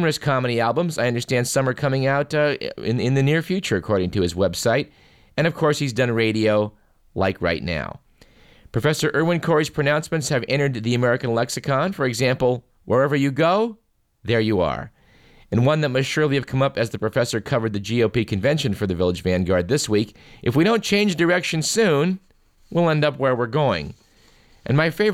numerous comedy albums. I understand some are coming out uh, in, in the near future, according to his website. And of course, he's done radio like right now. Professor Irwin Corey's pronouncements have entered the American lexicon. For example, wherever you go, there you are. And one that must surely have come up as the professor covered the GOP convention for the Village Vanguard this week. If we don't change direction soon, we'll end up where we're going. And my favorite